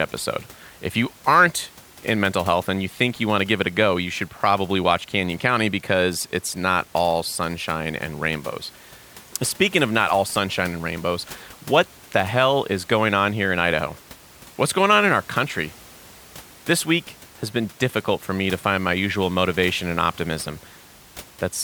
episode. If you aren't in mental health and you think you want to give it a go, you should probably watch Canyon County because it's not all sunshine and rainbows. Speaking of not all sunshine and rainbows, what the hell is going on here in Idaho? What's going on in our country? This week, has been difficult for me to find my usual motivation and optimism. That's